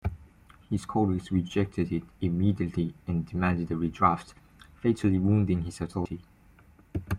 His colleagues rejected it immediately and demanded a redraft, fatally wounding his authority.